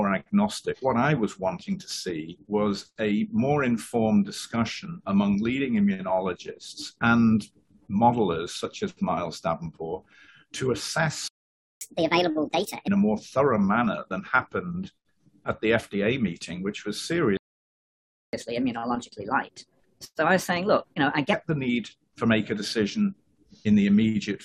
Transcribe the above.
agnostic. What I was wanting to see was a more informed discussion among leading immunologists and modelers such as Miles Davenport to assess the available data in a more thorough manner than happened at the FDA meeting, which was seriously immunologically light. So I was saying, look, you know, I get the need to make a decision in the immediate